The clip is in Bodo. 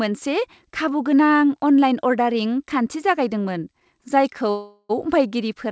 मोनसे खाबुगोनां अनलाइन अर्डारिं खान्थि जागायदोंमोन, जायखौ बायगिरिफोरा